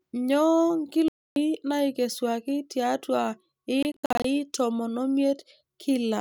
nyoo nkiloi naaikesuaki tiatua ikai tomon omiet kila.